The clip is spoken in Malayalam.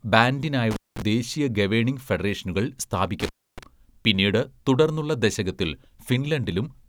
ബാൻഡിനായുള്ള ദേശീയ ഗവേണിംഗ് ഫെഡറേഷനുകൾ സ്ഥാപിക്കപ്പെട്ടു, പിന്നീട് തുടർന്നുള്ള ദശകത്തിൽ ഫിൻലണ്ടിലും,